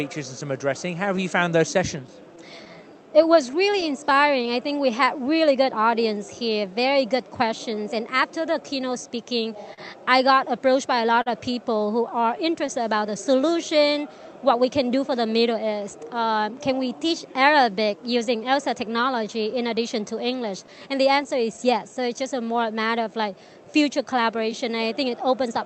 speeches and some addressing. How have you found those sessions? It was really inspiring. I think we had really good audience here, very good questions. And after the keynote speaking, I got approached by a lot of people who are interested about the solution, what we can do for the Middle East. Uh, can we teach Arabic using ELSA technology in addition to English? And the answer is yes. So it's just a more matter of like future collaboration. And I think it opens up